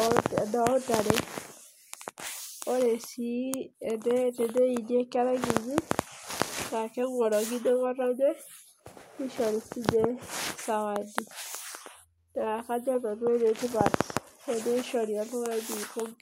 oo ntare. ore sii teneini enkerai, enye. naa kengorokini ngotonye, nishori sii ninye sawadi. naa kajo nanu enetipat teneishori oltungani